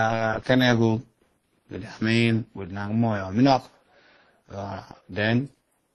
akenegh oh adi amiin podi naki moghi ominogh, den